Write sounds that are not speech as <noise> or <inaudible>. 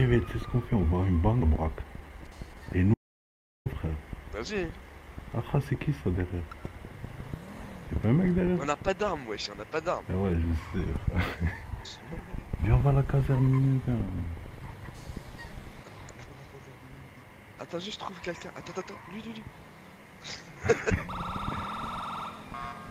viens, tu sais ce qu'on fait On va une banque, braque. Et nous, frère. Vas-y. Acha, c'est qui ça derrière C'est pas un mec derrière On a pas d'armes, wesh, on a pas d'armes. Ah ouais, je sais. <laughs> Viens, on va à la caserne militaire. Attends, juste trouve quelqu'un. Attends, attends, lui, lui, lui. <laughs>